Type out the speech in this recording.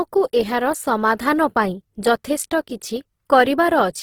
ଆମକୁ ଏହାର ସମାଧାନ ପାଇଁ, ଯଥେଷ୍ଟ କିଛି କରିବାର ଅଛି